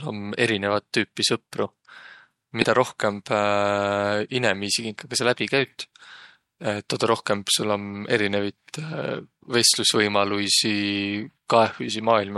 om erinevät tüüpi sõpru. Midä rohkõmb tüüpi inimiisi kinkaga saq läbi käüt toda rohkõmb sul om erinevit vestlusvõimaluisi, kaehuisi maailma